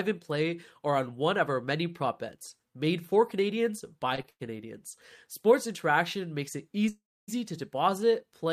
and play, or on one of our many prop bets. Made for Canadians by Canadians. Sports Interaction makes it easy to deposit, play,